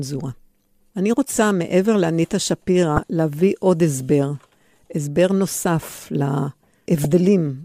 הצנזורה. אני רוצה, מעבר לאניטה שפירא, להביא עוד הסבר, הסבר נוסף להבדלים